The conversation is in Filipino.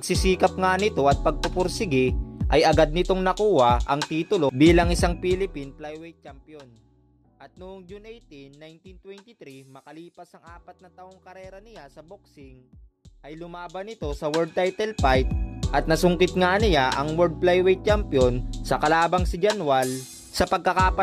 pagsisikap nga nito at pagpupursige ay agad nitong nakuha ang titulo bilang isang Philippine flyweight champion. At noong June 18, 1923, makalipas ang apat na taong karera niya sa boxing, ay lumaban ito sa world title fight at nasungkit nga niya ang world flyweight champion sa kalabang si Janwal sa pagkakapanalo